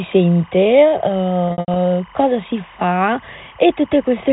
sente, eh, cosa si fa e tutte queste